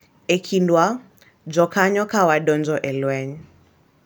E kindwa jokanyo ka wadonjo e lweny.